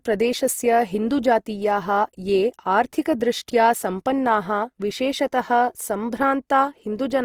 प्रदेशस्य हिन्दु जातीयाः, ये आर्थिकदृष्ट्या सम्पन्नाः, विशेषतः सम्भ्रान्ता हिन्दुजनाः